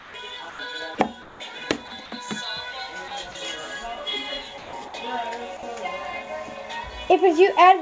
If did you add